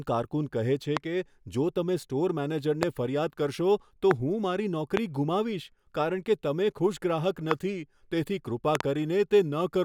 કારકુન કહે છે કે, જો તમે સ્ટોર મેનેજરને ફરિયાદ કરશો, તો હું મારી નોકરી ગુમાવીશ કારણ કે તમે ખુશ ગ્રાહક નથી, તેથી કૃપા કરીને તે ન કરો,